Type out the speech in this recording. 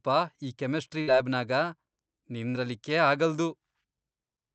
ಈ ಕೆಮಿಸ್ಟ್ರಿ ಲ್ಯಾಬನ್ಯಾಗ ನಿಂದ್ರಲಿಕ್ಕೇ ಆಗಲ್ದು.